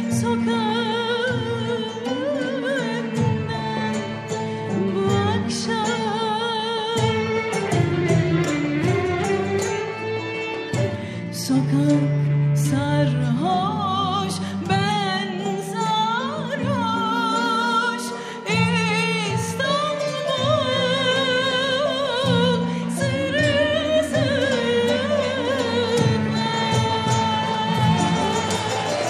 sokak sarhoş